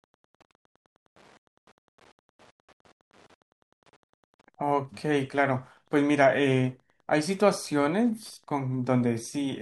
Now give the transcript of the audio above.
Ok, claro. Pues mira, eh, hay situaciones con, donde sí,